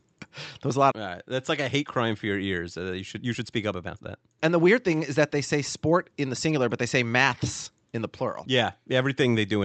there was a lot That's like a hate crime for your ears. Uh, you should you should speak up about that. And the weird thing is that they say sport in the singular, but they say maths in the plural. Yeah, everything they do in